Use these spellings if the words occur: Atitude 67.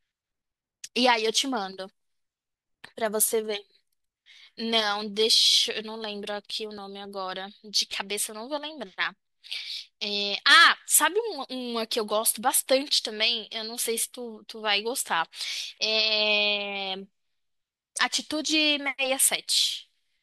E aí eu te mando para você ver. Não, deixa, eu não lembro aqui o nome agora. De cabeça eu não vou lembrar. É, ah, sabe um- uma que eu gosto bastante também? Eu não sei se tu, tu vai gostar. É, Atitude 67.